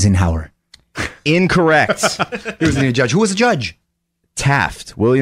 Eisenhower. Incorrect. he was the new judge. Who was the judge? Taft, William